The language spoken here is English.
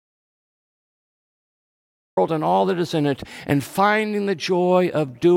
world and all that is in it, and finding the joy of